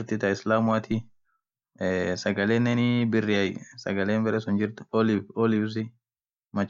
jirthi thaa islamuathi eee sagalenen biria sagale bere sun jirthu Oliver